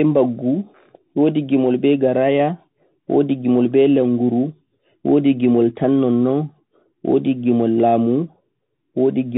babgu, wodi gemol be garaya, wodi gemol be lennguru, wodi gemol tan nonnon, wodi gemol lamu,